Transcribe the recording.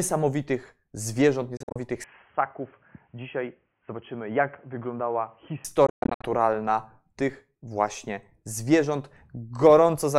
niesamowitych zwierząt, niesamowitych ssaków. Dzisiaj zobaczymy, jak wyglądała historia naturalna tych właśnie zwierząt. Gorąco